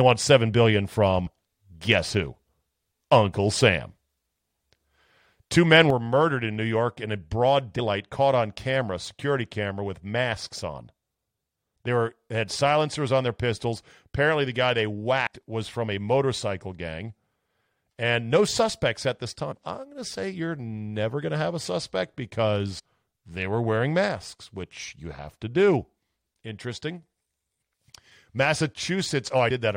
want $7 billion from Guess who? Uncle Sam. Two men were murdered in New York in a broad daylight, caught on camera, security camera, with masks on. They were had silencers on their pistols. Apparently, the guy they whacked was from a motorcycle gang, and no suspects at this time. I'm going to say you're never going to have a suspect because they were wearing masks, which you have to do. Interesting. Massachusetts, oh, I did that